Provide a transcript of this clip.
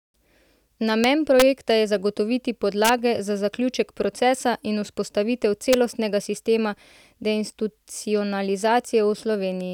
Namen projekta je zagotoviti podlage za zaključek procesa in vzpostavitev celostnega sistema deinstitucionalizacije v Sloveniji.